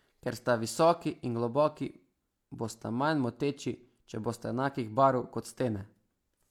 Ker sta visoki in globoki, bosta manj moteči, če bosta enakih barv kot stene.